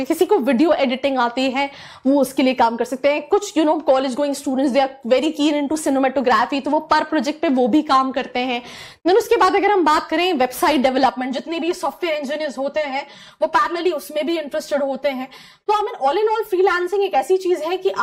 हैं किसी को वीडियो एडिटिंग आती है वो उसके लिए काम कर सकते हैं कुछ you know college going students they are very keen to cinematography तो वो पर प्रोजेक्ट पे वो भी काम करते हैं देन उसके बाद अगर हम बात करें वेबसाइट डेवलपमेंट जितने भी सॉफ्टवेयर इंजीनियर्स होते हैं वो पैरलली उसमें भी इंटरेस्टेड होते हैं तो I mean all in all free एक ऐसी चीज़ है कि